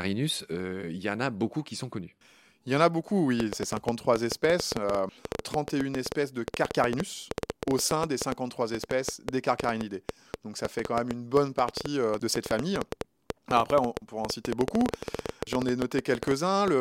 Carcarinus, euh, il y en a beaucoup qui sont connus. Il y en a beaucoup, oui, c'est 53 espèces, 31 espèces de Carcarinus au sein des 53 espèces des Carcarinidés. Donc ça fait quand même une bonne partie de cette famille. après, on pourra en citer beaucoup. J'en ai noté quelques-uns, le